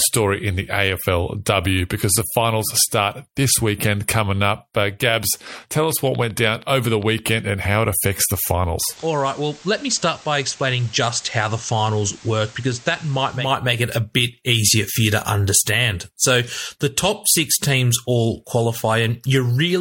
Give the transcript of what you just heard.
story in the AFLW because the finals start this weekend coming up. But Gabs, tell us what went down over the weekend and how it affects the finals. All right. Well, let me start by explaining just how the finals work because that might make it a bit easier for you to understand. So, the top six teams all qualify, and you really